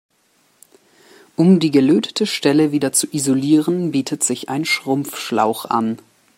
Um die gelötete Stelle wieder zu isolieren, bietet sich ein Schrumpfschlauch an.